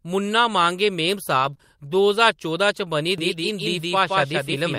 मुन्ना मांगे मेमसाब दो ज्हार चौदां च बनी दी हिंदी भाशा दी फिल्म ऐ।